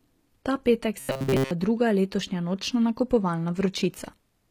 Ta petek se obeta druga letošnja nočna nakupovalna vročica.